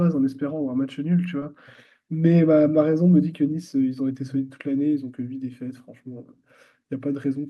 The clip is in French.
en espérant un match nul, tu vois. Mais ma, ma raison me dit que Nice, euh, ils ont été solides toute l'année. Ils ont que 8 défaites, franchement. Il n'y a pas de raison qu'ils